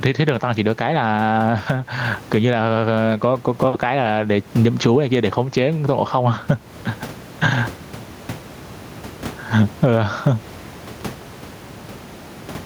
thấy thấy đường tăng chỉ được cái là kiểu như là ờ, có có có cái là để nhậm chú này kia để khống chế Tôn Ngộ Không ờ